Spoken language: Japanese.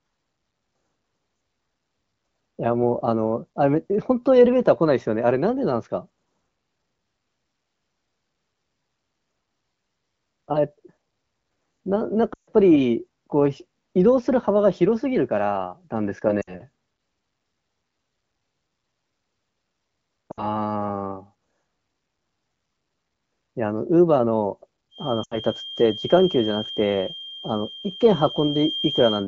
いや、もう、あの、あれ、め本当エレベーター来ないですよね。あれ、なんでなんですかあ、えな、なんかぱり、こう、ひ移動する幅が広すぎるからなんですかね。ああ、いや、あの、ウーバーの、あの達って時間給じゃなくて、あの、一件運んでいくらなん